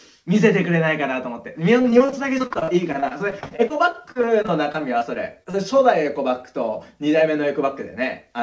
見せてくれないかなと思って。荷物だけちょっといいかな。それ、エコバッグの中身はそれ。それ初代エコバッグと二代目のエコバッグでね。あ、